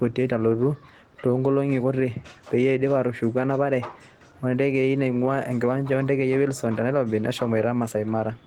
748 elotu toonkolongi kuti peyie eidip aatushuku enapare oontekei naingua enkiwanja oontekei e Wilson te Nairobi meshomoita maasai mara.